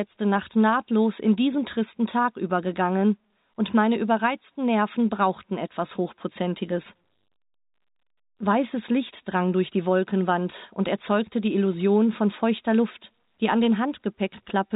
letzte Nacht nahtlos in diesen tristen Tag übergegangen und meine überreizten Nerven brauchten etwas Hochprozentiges. Weißes Licht drang durch die Wolkenwand und erzeugte die Illusion von feuchter Luft, die an den Handgepäckklappen